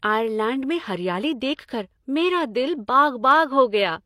Ireland में हरियाली देख कर मेरा दिल बाग़ बाग़ हो गया।